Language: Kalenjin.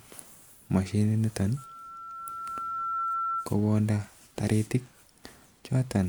moshinit niton nii kowonda taritik choton